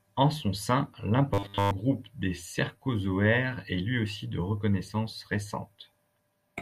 En son sein, l'important groupe des Cercozoaires est lui aussi de reconnaissance récente.